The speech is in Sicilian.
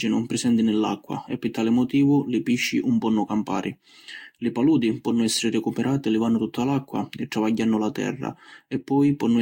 prisenti ni l’acqua e pi tali motivu li pisci ‘un ponnu campari. Li paludi ponnu essiri recuperati livannu tutta l’acqua e travagghiannu la terra e poi ponnu